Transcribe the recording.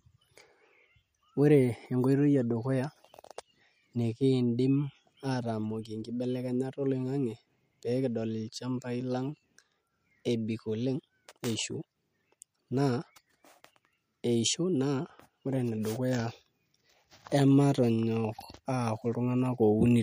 Ore entoki edukuya nikiindim aatamokie enkibelekenyata oloing'ang'e pee kidol ilchambai lang' ebik oleng' esiho naa ore enedukuya naa ematonyok aaku iltung'anak ooun